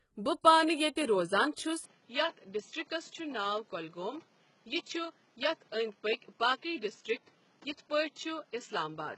بہٕ پانہٕ ییٚتہِ روزان چھُس یتھ ڈِسٹکٹرکٹس چھُ ناو کۄلگوم یہِ چھُ یتھ أند پکۍ باقٕے ڈِسٹِرکٹ یتھ پاٹھۍ چھ اسلاآمباد۔